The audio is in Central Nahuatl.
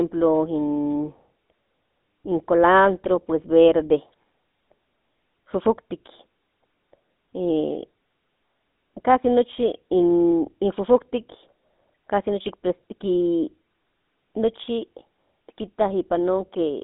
ejemplo in colantro verde shushuktik casi nochi in shushuktik casi nochi kita nipa nonke